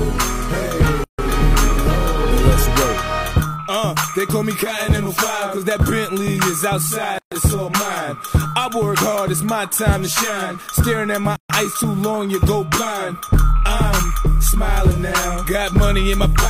They call me Continental 5, cause that Bentley is outside, it's all mine. I work hard, it's my time to shine. Staring at my eyes too long, you go blind. I'm smiling now. Got money in my